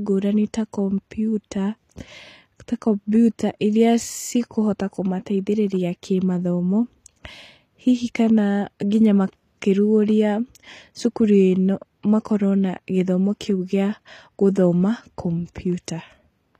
ngũrani ta kompiuta ta kompiuta iria cikũhota kũmateithĩrĩrĩa kĩmathomo, hihi kana, nginya makĩrugũria cukuru ĩno makorwo na gĩthomo kĩu kĩa gũthoma kompiuta.